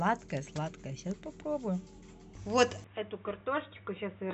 Сладкая, сладкая. Сейчас попробую. Вот эту картошечку сейчас я